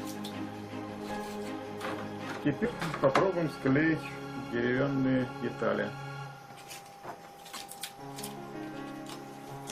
Теперь попробуем склеить деревянные детали.